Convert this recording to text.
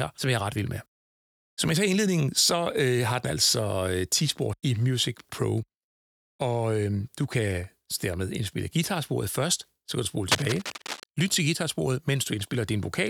her, som jeg er ret vild med. Som jeg sagde i indledningen, så øh, har den altså øh, 10 spor i Music Pro. Og øh, du kan dermed indspille guitarsporet først, så kan du spole tilbage. Lyt til guitarsporet, mens du indspiller din vokal,